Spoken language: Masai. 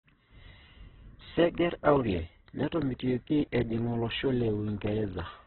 Serge Aurier netomitioki ejing olosho le Uingereza.